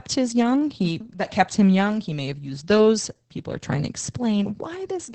his young. He mm-hmm. that kept him young. He may have used those. People are trying to explain why this